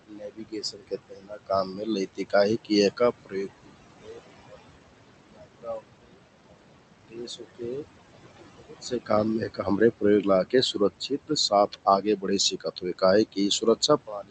नेबिगेसनके तेहना काममे लैति काहिककि यहका प्रयोगति हमरे हम्मर यात्रा ओहके आउर देश ओहके आउर बहुत से काममे यहका हमरे प्रयोग लाके सुरक्षित साथ आगे बढे सिकत होइ । काहिककि सुरक्षा प्रणालीके